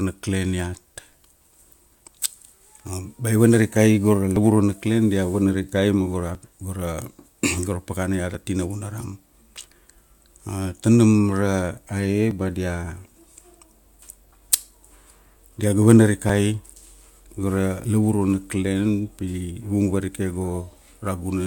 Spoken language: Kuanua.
na clan iat. Ba i vana rikai go ra lavurua na clan, dia vana riai ma gora, gora gora pakana iat ati Navunaram. Tanam ra e ba dia, dia ga vana rikai, go ra lavurua na clan pi, vung varike go ra gunan.